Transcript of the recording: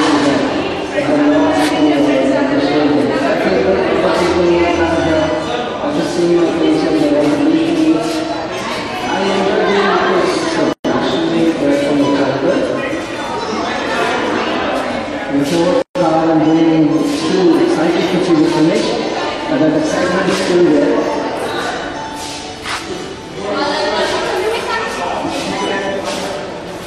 So car I'm bringing to see the finish. But that excitement is still there.